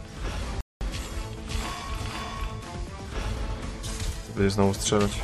Będziesz znowu strzelać.